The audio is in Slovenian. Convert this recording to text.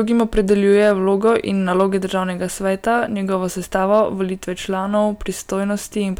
drugim opredeljuje vlogo in naloge državnega sveta, njegovo sestavo, volitve članov, pristojnosti in